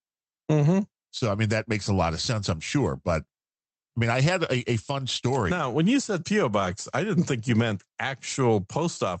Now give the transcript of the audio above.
Mm-hmm. So, I mean, that makes a lot of sense, I'm sure. But I mean, I had a, a fun story. Now, when you said P.O. box, I didn't think you meant actual post office